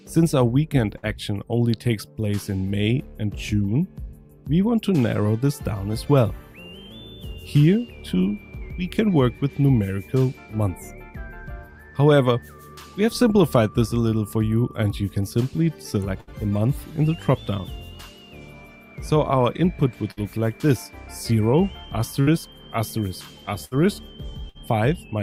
Since our weekend action only takes place in May and June, we want to narrow this down as well. Here, too, we can work with numerical months. However, we have simplified this a little for you and you can simply select the month in the dropdown. So our input would look like this 0, asterisk, asterisk, asterisk, 5